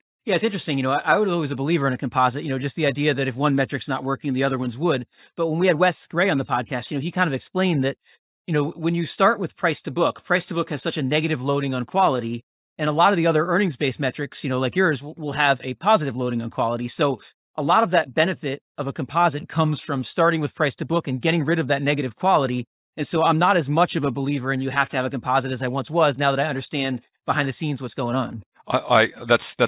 yeah, it's interesting. You know, I, I was always a believer in a composite, you know, just the idea that if one metric's not working, the other ones would. But when we had Wes Gray on the podcast, you know, he kind of explained that you know, when you start with price to book, price to book has such a negative loading on quality. And a lot of the other earnings based metrics, you know, like yours, will have a positive loading on quality. So a lot of that benefit of a composite comes from starting with price to book and getting rid of that negative quality. And so I'm not as much of a believer in you have to have a composite as I once was now that I understand behind the scenes what's going on. I, I, that's that's